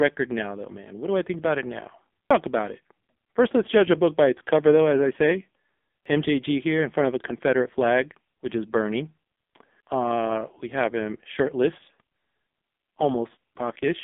record now, though, man? What do I think about it now? talk about it. First, let's judge a book by its cover, though, as I say. MJG here in front of a Confederate flag, which is burning. Uh, we have him shirtless, almost Tupac ish,